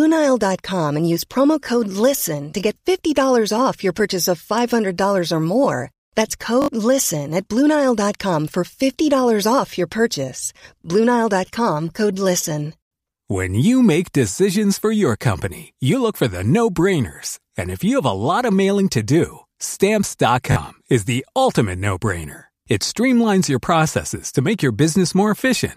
Bluenile.com and use promo code LISTEN to get $50 off your purchase of $500 or more. That's code LISTEN at Bluenile.com for $50 off your purchase. Bluenile.com code LISTEN. When you make decisions for your company, you look for the no brainers. And if you have a lot of mailing to do, Stamps.com is the ultimate no brainer. It streamlines your processes to make your business more efficient,